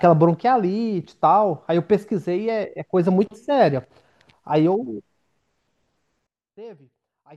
aquela bronquialite e tal. Aí eu pesquisei, é, é coisa muito séria. Aí eu Teve? Aí